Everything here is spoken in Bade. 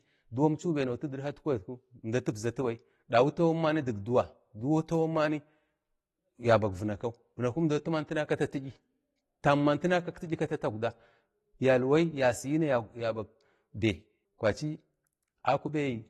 Duwancha bai notu didkatwancho əmda tibzatu bai dawu tawan mani dik duwa da tawan mani yabak vinakau, vinakau indau atimani kata ti'yi, tamma tina kaka ti'yi kata taukda, yalwai ya siniya ya bak be kwachi a kube